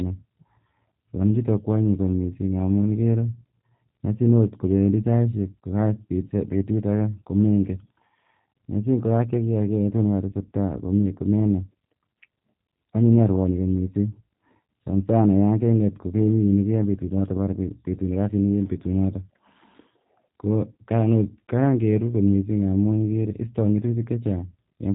nee ruonik chutok ko onyin kot missing amun ikere nyozin okot kopendii saishek kokakoit okot betut age komengen nyozi kokakyai kii age en betu nekotese tai komenai onyin nia kot ruonik kot missing sana sana yon kenget ko kemi kit nekeyoe en bet noton mara kazi nekeyoe en betu noton karan ingeru kot missing ikere istoe ngetutik chechang en